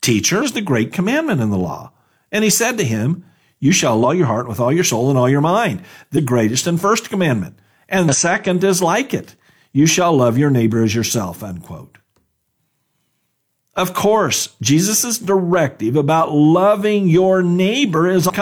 Teacher, is the great commandment in the law? And he said to him, You shall all your heart, with all your soul, and all your mind. the greatest and first commandment. And second is like it You shall love your neighbor as yourself. Unquote. Of course, Jesus' directive about loving your neighbor is